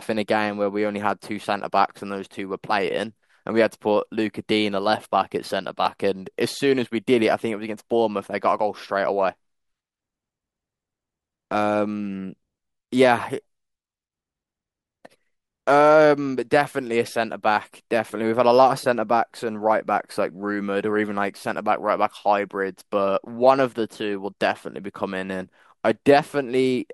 in a game where we only had two centre backs and those two were playing. And we had to put Luca Dean, a left back, at centre back. And as soon as we did it, I think it was against Bournemouth, they got a goal straight away. Um, yeah, Um, definitely a centre back. Definitely, we've had a lot of centre backs and right backs like rumored, or even like centre back right back hybrids. But one of the two will definitely be coming in. I definitely,